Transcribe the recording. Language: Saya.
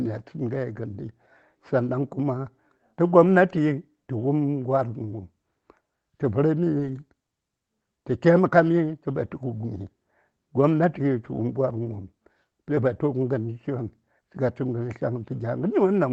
mya tsənŋai ŋəndi sannan kuma tə gobnati tə wum ŋwarŋən wom tə vərmi tə taimakami tə batu kə guŋ gobnati tə wum gwargənwom tə batu ŋən fiŋən tə ŋən tlyaŋən tə gya ŋərwon ɗaŋ